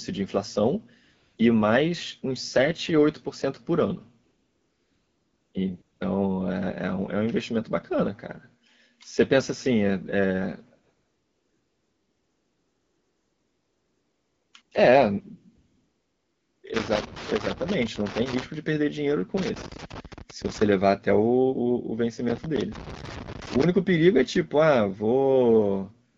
de inflação, e mais uns sete e oito por cento por ano. Então é, é um, é um investimento bacana, cara. Você pensa assim, é, é, é, exa- exatamente, não tem risco de perder dinheiro com esse, se você levar até o, o- o vencimento dele. O único perigo é tipo, ah, vou.